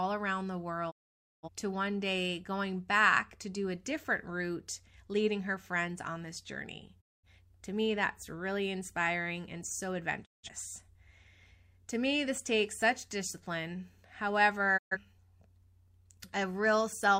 all around the world to one day going back to do a different route, leading her friends on this journey. To me, that's really inspiring and so adventurous. To me, this takes such discipline. However, a real self